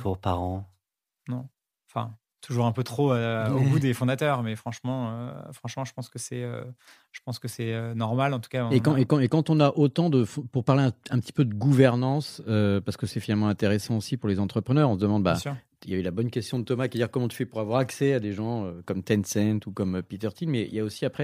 tour par an Non. Enfin, toujours un peu trop euh, au goût des fondateurs, mais franchement, euh, franchement, je pense que c'est, euh, je pense que c'est normal en tout cas. Et, quand, on a autant de, pour parler un, petit peu de gouvernance, parce que c'est finalement intéressant aussi pour les entrepreneurs, on se demande, bah, il y a eu la bonne question de Thomas qui dire comment tu fais pour avoir accès à des gens comme Tencent ou comme Peter Thiel, mais il y a aussi après